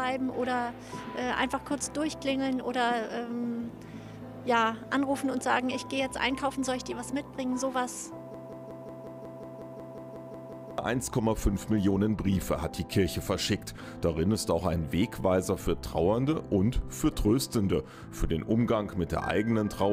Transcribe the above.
schreiben oder äh, einfach kurz durchklingeln oder ähm, ja, anrufen und sagen, ich gehe jetzt einkaufen, soll ich dir was mitbringen? Sowas 1,5 Millionen Briefe hat die Kirche verschickt. Darin ist auch ein Wegweiser für Trauernde und für Tröstende, für den Umgang mit der eigenen Trauer,